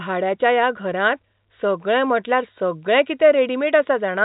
भाड्याच्या ह्या घरांत सगळें म्हटल्यार सगळें कितें रेडिमेड आसा जाणा!